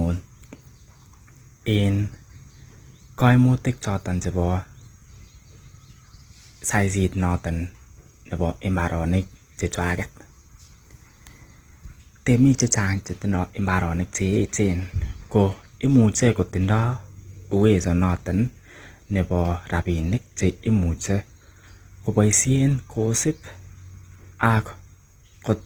en komutk choton chebo sasit noton neo mbaronik chechwaget. Temik che chang ch etindo mbaornik ch eeechen ko imuche kotindo uwezo noton nebo rabinik che imuch ekoboishen kosib ak